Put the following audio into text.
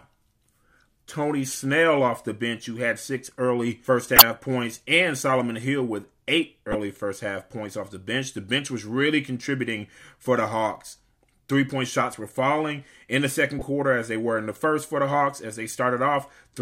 Tony Snell off the bench, who had six early first half points, and Solomon Hill with eight early first half points off the bench. The bench was really contributing for the Hawks. Three point shots were falling in the second quarter as they were in the first for the Hawks as they started off